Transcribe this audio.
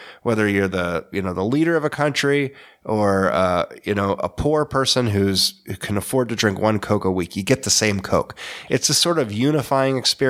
whether you're the, you know, the leader of a country or, uh, you know, a poor person who's, who can afford to drink one Coke a week. You get the same Coke. It's a sort of unifying